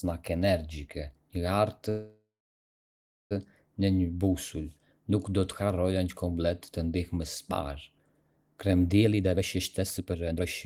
snack energjikë, një hartë dhe një busull. Nuk do të harroja një komplet të ndihmës së parë, krem dielli dhe veshje shtesë për ndryshime